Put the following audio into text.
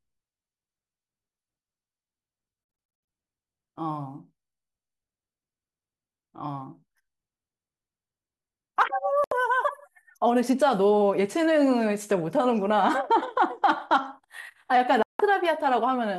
어, 어. 어, 근데 진짜 너 예체능을 진짜 못하는구나. 아, 약간 라크라비아타라고 하면은